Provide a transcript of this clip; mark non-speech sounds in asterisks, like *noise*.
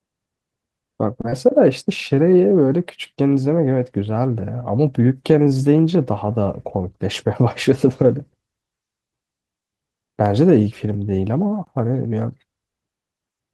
Bak mesela işte Shrek'i böyle küçükken izlemek evet güzeldi. Ama büyükken izleyince daha da komikleşmeye *laughs* başladı böyle. Bence de ilk film değil ama hani ya,